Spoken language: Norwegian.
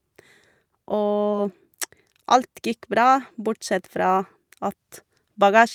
Og alt gikk bra, bortsett fra at bagasjen